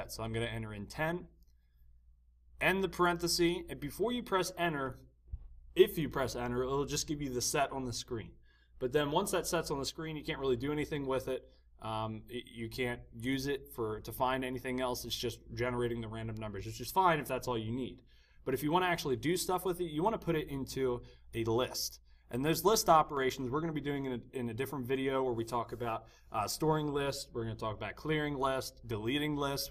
So I'm going to enter in 10, end the parenthesis, and before you press enter, if you press enter, it'll just give you the set on the screen. But then once that set's on the screen, you can't really do anything with it. Um, you can't use it for to find anything else. It's just generating the random numbers, which is fine if that's all you need. But if you want to actually do stuff with it, you want to put it into a list. And those list operations we're going to be doing in a, in a different video where we talk about uh, storing lists. We're going to talk about clearing lists, deleting lists,